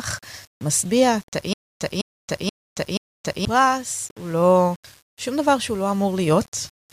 משביע, טעים, פרס, הוא לא... שום דבר שהוא לא אמור להיות,